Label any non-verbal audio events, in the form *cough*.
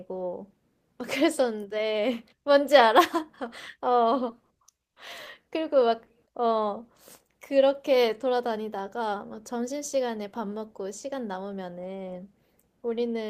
돌아다니고, *laughs* 막 그랬었는데, 뭔지 알아? *laughs* 어. 그리고 막, 어, 그렇게 돌아다니다가 막 점심시간에 밥 먹고 시간 남으면은 우리는